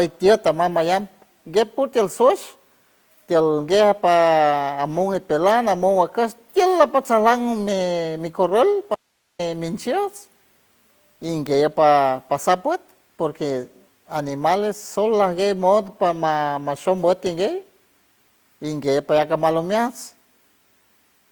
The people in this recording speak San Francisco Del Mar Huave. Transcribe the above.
tiet atmam mayam gue püt tiel shosh tiel gue amon ipelan amon wakush tiel apatsalan mi- mi korrul mi inchiejts inguey apa pasap pue porque animal es sol ajguey mod pama mashom boti gue inguey palak umeajts.